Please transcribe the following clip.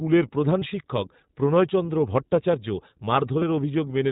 স্কুলের প্রধান শিক্ষক, প্রণয়চন্দ্র ভট্টাচার্য, মারধরের অভিযোগ মেনে